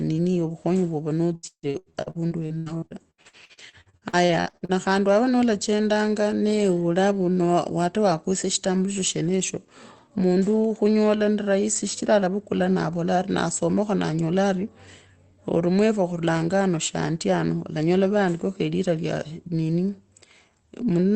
nini vukhonyi woova no tsire avandu wenao ta nee hata wava ulochendaga ne okwisye shitambulisho shenosho mundu khoyola ni rahisi shichira alavukala navola arinasomakhona nyola ari mwaefwe khululanga shonti ano otanyola vayandike liraa lya nini mundu